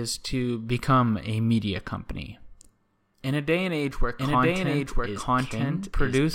to become a media company. In a day and age where content is king,